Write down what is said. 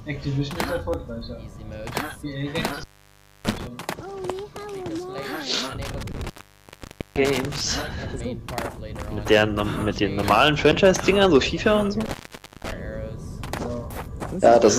Activision ist erfolgreicher. EA Games Games. Mit, den normalen Franchise-Dingern, so FIFA und so. Ja, das